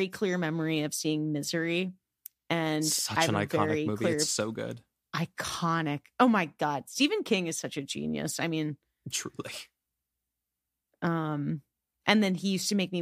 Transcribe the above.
clear memory of seeing Misery. And such an iconic movie. Clear, it's so good. Iconic. Oh my God. Stephen King is such a genius. I mean, truly. Um, and then he used to make me